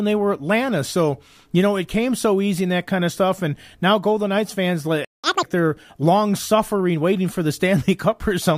they were Atlanta. So you know, it came so easy and that kind of stuff. And now Golden Knights fans act like they're long suffering, waiting for the Stanley Cup or